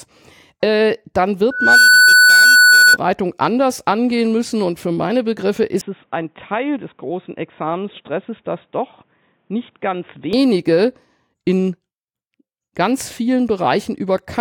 Äh, dann wird man die Examensvorbereitung anders angehen müssen. Und für meine Begriffe ist es ein Teil des großen Examensstresses, dass doch nicht ganz wenige in ganz vielen Bereichen über keine